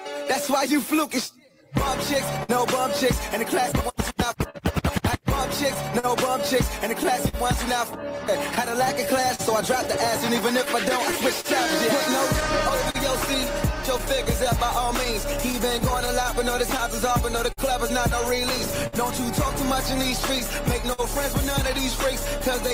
That's why you fluke and Bump chicks, no bump chicks, and the class the ones bum chicks, no bum chicks, and the classy ones who now f- had a lack of class, so I dropped the ass, and even if I don't, I switch subjects. Put notes over your seat, your figures up by all means. He been going a lot, but know the times is up, and know the club is not no release. Don't you talk too much in these streets, make no friends with none of these freaks, cause they